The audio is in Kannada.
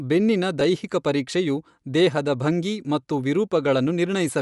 ಬೆನ್ನಿನ ದೈಹಿಕ ಪರೀಕ್ಷೆಯು ದೇಹದ ಭಂಗಿ ಮತ್ತು ವಿರೂಪಗಳನ್ನು ನಿರ್ಣಯಿಸಬೇಕು.